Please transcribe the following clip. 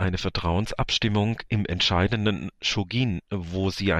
eine Vertrauensabstimmung im entscheidenden Shūgiin, wo sie